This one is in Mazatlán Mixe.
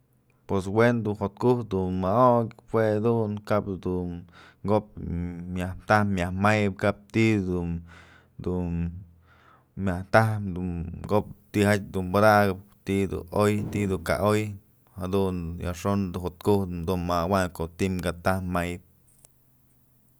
Pues we'en du jo'ot ku'uk dun më'ok jue dun du ko'op myaj taj myaj mayëp kap ti'i dun dun myaj tajëp dun ko'op tyjatë dun padakëp ti'i dun oy ti'i dun ka oy jadun yajxon dun jo'ot ku'uk dun mawayn ko'o ti'i ka taj mayëp.